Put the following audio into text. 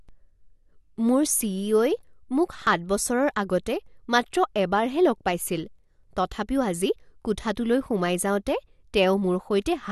মোৰ C E O ই মোক সাত বছৰৰ আগতে মাত্ৰ এবাৰহে লগ পাইছিল তথাপিও আজি কোঠাটোলৈ সোমাই যাওঁতে তেওঁ মোৰ সৈতে